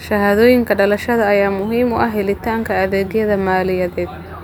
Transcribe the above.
Shahaadooyinka dhalashada ayaa muhiim u ah helitaanka adeegyada maaliyadeed.